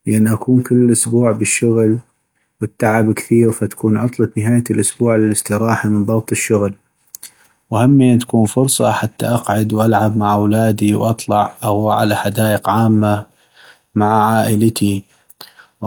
لأن أكون كل الاسبوع بالشغل والتعب كثيغ فتكون عطلة نهاية الأسبوع للاستراحة من ضغط الشغل ، وهمين تكون فرصة حتى اقعد والعب مع اولادي ، واطلع اغوح على حدائق عامة مع عائلتي ،